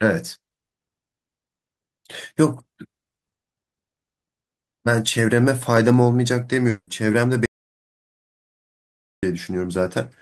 Evet. Yok ben çevreme faydam olmayacak demiyorum. Çevrem de diye düşünüyorum zaten.